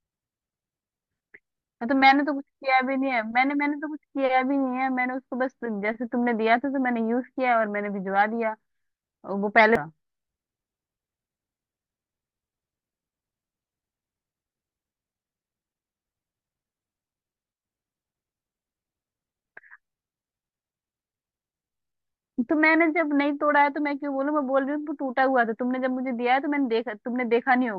हाँ, तो मैंने तो कुछ किया भी नहीं है मैंने मैंने तो कुछ किया भी नहीं है मैंने उसको बस जैसे तुमने दिया था तो मैंने यूज किया और मैंने भिजवा दिया और वो पहले था तो मैंने जब नहीं तोड़ा है तो मैं क्यों बोलूं मैं बोल रही हूँ वो टूटा हुआ था तुमने जब मुझे दिया है तो मैंने देखा तुमने देखा नहीं